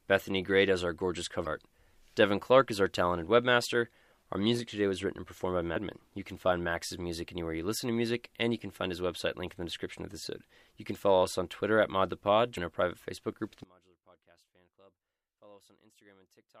Bethany Grade as our gorgeous cover art, Devin Clark is our talented webmaster, our music today was written and performed by Max Hedman. You can find Max's music anywhere you listen to music, and you can find his website link in the description of this episode. You can follow us on Twitter at ModThePod, join our private Facebook group, the Modular Podcast Fan Club, follow us on Instagram and TikTok